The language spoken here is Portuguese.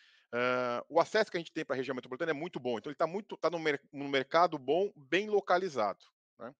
Uh, o acesso que a gente tem para a região metropolitana é muito bom, então ele está muito tá no, mer no mercado bom, bem localizado. Né?